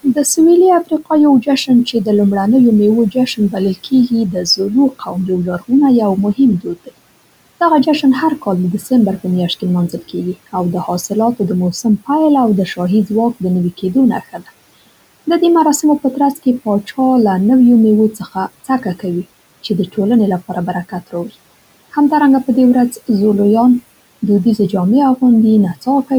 د سویلي افریقا یو جشن، چې د "لومړنیو مېوو جشن" بلل کېږي، د زولو قوم یو لرغونی او مهم دود دی. دغه جشن هر کال د ډسمبر په میاشت کې نمانځل کیږي او د حاصلاتو د موسم پیل او د شاهي ځواک د نوي کېدو نښه ده. د دې مراسمو په ترڅ کې، پاچا له نویو میوو څخه څکه کوي، چې د ټولنې لپاره برکت راوړي. همدارنګه، په دې ورځ زولویان دودیزې جامې اغوندي، نڅا